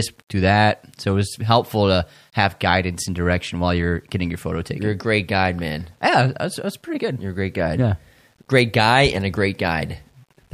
do that. So it was helpful to have guidance and direction while you're getting your photo taken. You're a great guide, man. Yeah, that's that's pretty good. You're a great guide. Yeah, great guy and a great guide.